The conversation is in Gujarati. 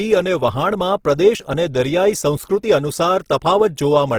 અને વહાણમાં પ્રદેશ અને દરિયાઈ સંસ્કૃતિ અનુસાર તફાવત જોવા